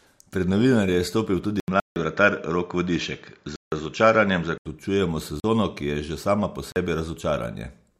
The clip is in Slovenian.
Pred novinarje je stopil tudi mladi vratar Rok Vodišek: "Z razočaranjem zaključujemo sezono, ki je že sama po sebi razočaranje.